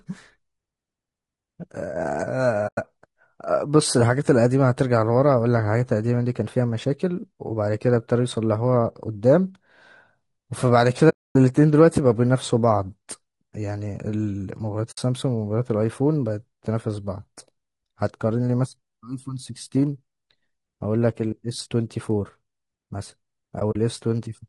آه، آه، بص الحاجات القديمة هترجع لورا اقول لك الحاجات القديمة دي كان فيها مشاكل وبعد كده ابتدوا يصلحوها قدام فبعد كده الاتنين دلوقتي بقوا بينافسوا بعض يعني ال- موبايلات السامسونج وموبايلات الايفون بقت تنافس بعض هتقارن لي مثلا ايفون 16 اقول لك الاس 24 مثلا او الاس 20